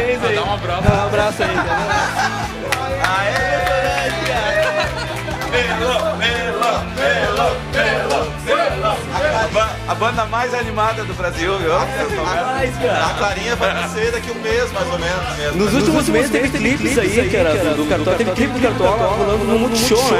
aí. Dá um abraço. Dá um abraço aí, Aê, Melão, Melão, Melão, Melão. A banda mais animada do Brasil, viu? Ah, é cara. A Clarinha vai ser daqui um mês, mais ou menos. Mesmo. Nos últimos meses teve clipes aí, que era do, do Cartola. Teve clipe do Cartola rolando no Multishow, né?